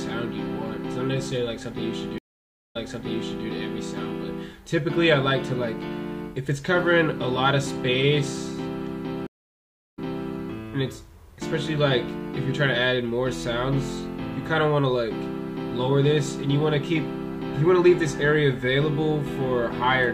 sound you want. It's not necessarily like something you should do to every sound, but typically I like to like if it's covering a lot of space and it's especially like if you're trying to add in more sounds, you kind of want to like lower this and you want to keep you want to leave this area available for higher